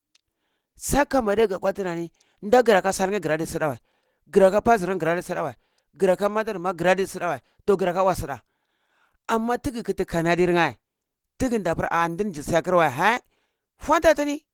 saka madi gakwa tunani nda gara ka salneh adi sudeh weh gara ka paziri neh gara diya kwa sudeweh gara ka madar mah gara di sudeweh toh gara ka wah dza suda ana taga khati kana dir neh taga ndi apari are ndani dzi siyakar weh funta tani